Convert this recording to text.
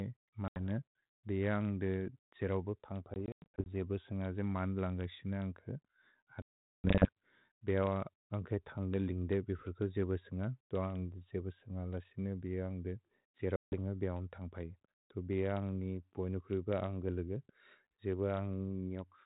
मैन, बिअ अन्ग् द् जिरव् ब्प् तन्ग् पैअ, ज्ब स्न्ग ज् मन् लन्ग क्सिन अन्ग् क्, अर्र बिअ अन्ग् क् तन्ग लिन्ग्द बिफेको ज्ब स्न्ग, तो अन्ग् ज्ब स्न्ग ल क्सिन बिअ अन्ग् द् जिरव् लिन्ग बिअ उन् तन्ग् पैअ। तो बिअ अन्ग् नि पोइ नुख्रुब अन्ग् ग् ल्ग्, ज्ब अन्ग् न्जोक्